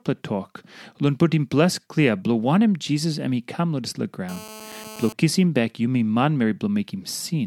pla talk, lun put him bless clear, blo one him Jesus and he come lodis la ground. Blo kiss him back, you mi man Mary blo make him sin